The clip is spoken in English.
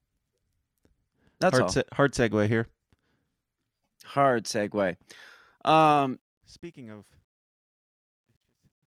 That's hard. Se- hard segue here. Hard segue. Um, speaking of bitches.